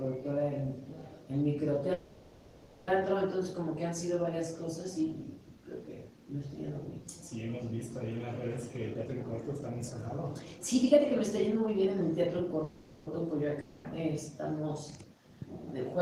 productora en, en, microteatro, entonces como que han sido varias cosas y creo que me estoy yendo bien. Sí, hemos visto ahí en las redes que el teatro en corto está muy sanado. Sí, fíjate que me está yendo muy bien en el teatro en corto en acá estamos de